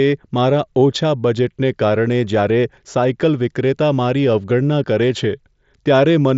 મારા ઓછા બજેટને કારણે જ્યારે સાયકલ વિક્રેતા મારી અવગણના કરે છે, ત્યારે મને